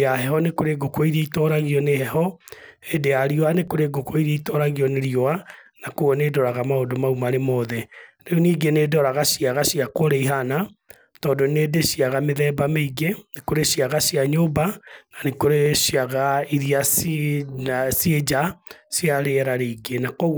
ya heho nĩ kũrĩ ngũkũ iria itoragio nĩ heho, hĩndĩ ya riũa nĩ kũrĩ ngũkũ iria itoragio nĩ riũa, na kuoguo nĩndoraga maũndũ mau marĩ mothe. Rĩu ningĩ nĩndoraga ciaga ciakwa ũrĩa ihana, tondũ nĩndĩ ciaga mĩthemba mĩingĩ, nĩ kũrĩ ciaga cia nyũmba, na nĩ kũrĩ ciaga iria ciĩ ciĩ nja, cia rĩera rĩingĩ na kuoguo